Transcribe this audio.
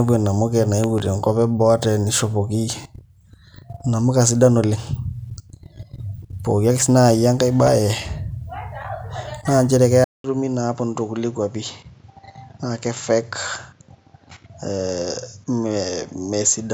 enamuke nayauo toonkuapi eboo ata enishopoki inamuka sidan oleng' pooki ake sii naai enkae baye naa nchere keya netumi inaapinu toonkulie kuapi na kefake ee meesidan.